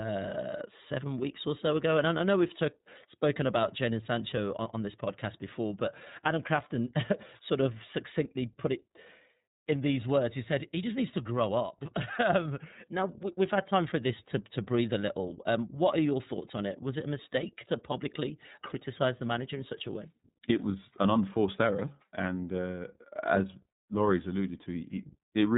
Uh, seven weeks or so ago. And I, know we've spoken about Jadon Sancho on, on this podcast before, but Adam Crafton sort of succinctly put it in these words, he said he just needs to grow up. um, now we, have had time for this to, to breathe a little. Um, what are your thoughts on it? Was it a mistake to publicly criticise the manager in such a way? It was an unforced error, and uh, as Laurie's alluded to, he, it